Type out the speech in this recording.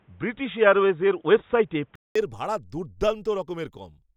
British এয়ারওয়েজের ওয়েবসাইটে প্লেনের ভাড়া দুর্দান্ত রকমের কম!